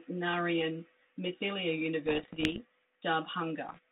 Narayan Mithila University, Darbhanga.